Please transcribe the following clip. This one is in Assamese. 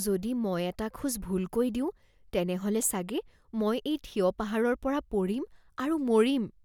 যদি মই এটা খোজ ভুলকৈ দিওঁ, তেনেহ'লে চাগে মই এই থিয় পাহাৰৰ পৰা পৰিম আৰু মৰিম।